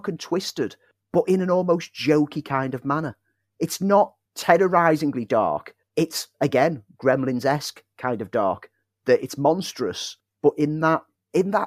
and twisted, but in an almost jokey kind of manner. It's not terrorizingly dark. It's again Gremlins esque kind of dark. That it's monstrous, but in that in that